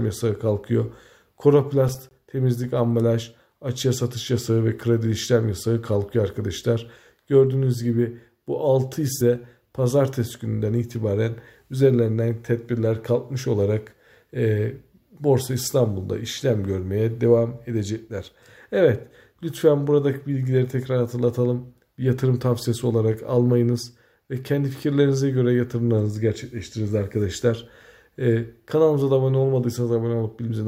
yasağı kalkıyor. Koroplast temizlik ambalaj açığa satış yasağı ve kredi işlem yasağı kalkıyor arkadaşlar. Gördüğünüz gibi bu 6 ise pazartesi gününden itibaren üzerlerinden tedbirler kalkmış olarak e, Borsa İstanbul'da işlem görmeye devam edecekler. Evet lütfen buradaki bilgileri tekrar hatırlatalım. Bir yatırım tavsiyesi olarak almayınız ve kendi fikirlerinize göre yatırımlarınızı gerçekleştiririz arkadaşlar. Ee, kanalımıza da abone olmadıysanız abone olup bildirimlerini